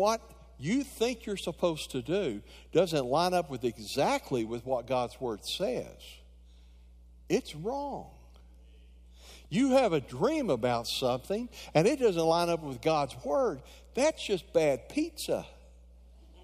what you think you're supposed to do doesn't line up with exactly with what God's word says, it's wrong. You have a dream about something and it doesn't line up with God's word. That's just bad pizza.